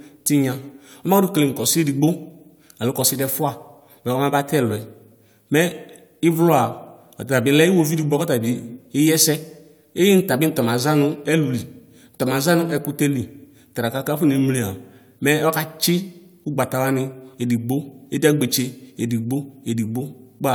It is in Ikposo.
tinya mɛ amakʋtʋ kele mʋ kɔsida edigbo alo kɔsidɛfʋa mɛ ɔmabutɛlʋɛ mɛ ivlɔa ɔtabilɛ iwoviʋ di bʋakʋ ɔta bi eyi ɛsɛ eyi nʋ tabi tɔmaza nʋ ɛluli nʋ tɔmaza nʋ ɛkʋtɛli fraka fɔne mlia mɛ ɔkatsi ʋgbatawini edigbo ediyagbetse edigbo edigbo kpaa